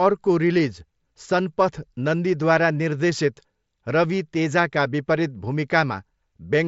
अर्को रिलिज सन्पथ नन्दीद्वारा निर्देशित रवि तेजाका विपरीत भूमिकामा